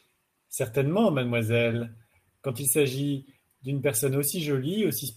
Certainement, mademoiselle… quand il s’agit… d’une personne aussi jolie, aussi